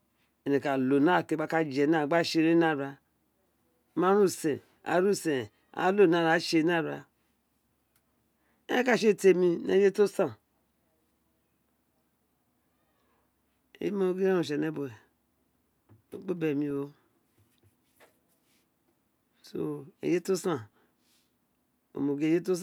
énè ka lo ni ara wérè gba tse urun mí ara ma rí usẹn aari usẹn a lo ni ara a tse ní ara erẹn kaa tse temí ni eye ti o san eyi mo gin reeh o oritsénebuwe gbiem abemí ó ẹye to san o mo gin eye to